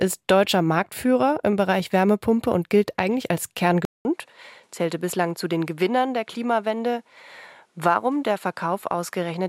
ist deutscher Marktführer im Bereich Wärmepumpe und gilt eigentlich als kerngesund, zählte bislang zu den Gewinnern der Klimawende. Warum der Verkauf ausgerechnet